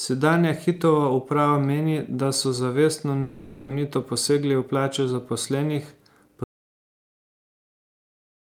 Sedanja Hitova uprava meni, da so zavestno nezakonito posegli v plače zaposlenih,